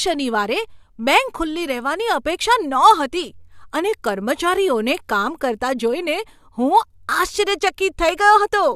શનિવારે બેંક ખુલ્લી રહેવાની અપેક્ષા નહોતી અને કર્મચારીઓને કામ કરતા જોઈને હું આશ્ચર્યચકિત થઈ ગયો હતો.